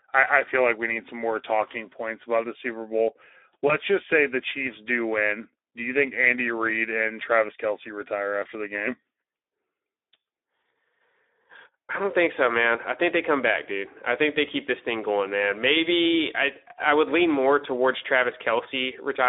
I, I feel like we need some more talking points about the Super Bowl. Let's just say the Chiefs do win. Do you think Andy Reid and Travis Kelce retire after the game? I don't think so, man. I think they come back, dude. I think they keep this thing going, man. Maybe I I would lean more towards Travis Kelce